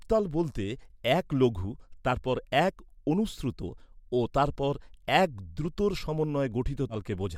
তাল বলতে এক লঘু, তারপর এক অনুশ্রুত ও তারপর এক দ্রুতর সমন্বয়ে গঠিত তালকে বোঝায়।